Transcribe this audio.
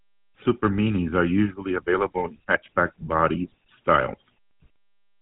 Superminis are usually available in hatchback body styles.